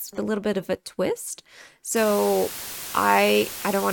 with a little bit of a twist. So, I I don't want